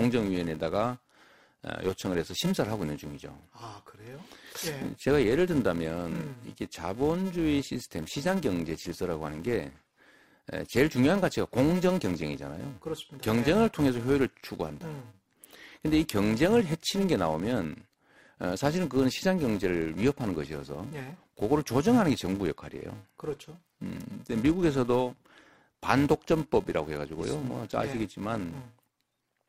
공정위원회에다가 아, 요청을 해서 심사를 하고 있는 중이죠. 아 그래요? 예. 제가 예를 든다면 음. 이게 자본주의 시스템 시장 경제 질서라고 하는 게 제일 중요한 가치가 공정 경쟁이잖아요. 그렇습니다. 경쟁을 네. 통해서 효율을 추구한다. 음. 근데 이 경쟁을 해치는 게 나오면 어, 사실은 그건 시장 경제를 위협하는 것이어서 예. 그거를 조정하는 게 정부 역할이에요. 그렇죠. 음, 근데 미국에서도 반독점법이라고 해가지고요. 있습니다. 뭐 아시겠지만 예. 음.